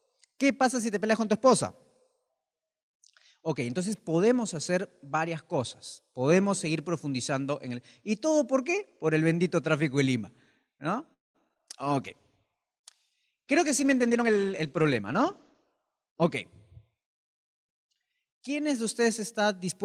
¿Qué pasa si te peleas con tu esposa? Ok, entonces podemos hacer varias cosas. Podemos seguir profundizando en el... ¿Y todo por qué? Por el bendito tráfico de Lima, ¿no? Ok. Creo que sí me entendieron el, el problema, ¿no? Ok. ¿Quiénes de ustedes está dispuesto